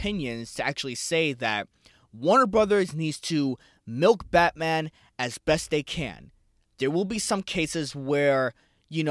opinions to actually say that Warner Brothers needs to milk Batman as best they can. There will be some cases where, you